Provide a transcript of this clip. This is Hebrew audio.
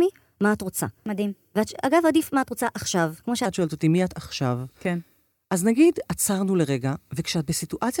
מה את רוצה? מדהים. ואת, אגב, עדיף מה את רוצה עכשיו, כמו שאת שואלת אותי, מי את עכשיו? כן. אז נגיד, עצרנו לרגע, וכשאת בסיטואציה